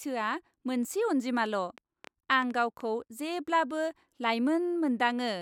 बैसोआ मोनसे अन्जिमाल'। आं गावखौ जेब्लाबो लाइमोन मोनदाङो।